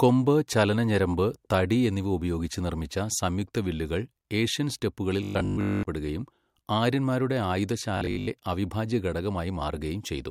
കൊമ്പ്, ചലനഞരമ്പ്, തടി എന്നിവ ഉപയോഗിച്ച് നിർമ്മിച്ച സംയുക്ത വില്ലുകൾ ഏഷ്യൻ സ്റ്റെപ്പുകളിൽ കണ്ടുപിടിക്കപ്പെടുകയും ആര്യന്മാരുടെ ആയുധശാലയിലെ അവിഭാജ്യ ഘടകമായി മാറുകയും ചെയ്തു.